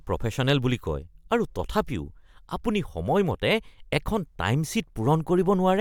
professional বুলি কয় আৰু তথাপিও আপুনি সময়মতে এখন টাইমশ্বীট পূৰণ কৰিব নোৱাৰে